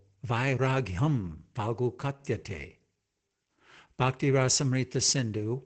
vairagyam vagukatyate. Bhakti Rasamrita Sindhu